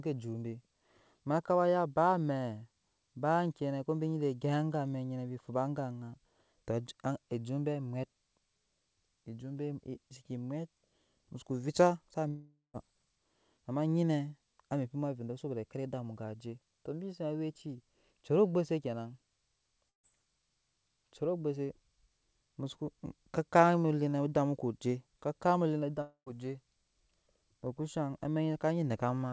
ejut be amma kaba ya baa ameɛ ba kenɛ ko bi nyije gyɛp anga fuba anga angaa tɔ ejut bewe mwet ejut be zeke mwet mu soko vica sa ba amma nyine amippi mu avɛɛ de kede edaa mu kara je to ebise we a weci curɔ gbuse kyenaa curo oggbuse muso saka kan mu lenɛ edaa muko je to kuhzan amɛk nyinɛ kanyi nekam kpaa